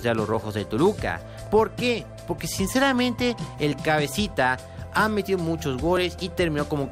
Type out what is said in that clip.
de los Rojos de Toluca. ¿Por qué? Porque sinceramente el cabecita ha metido muchos goles y terminó como